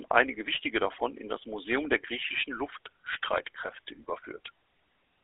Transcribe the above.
einige wichtige davon in das Museum der Griechischen Luftstreitkräfte überführt.